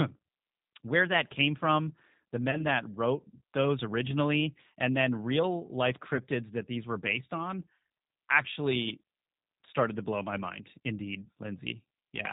where that came from, the men that wrote those originally, and then real life cryptids that these were based on actually started to blow my mind. Indeed, Lindsay. Yeah.